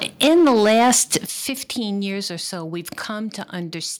in the last 15 years or so, we've come to understand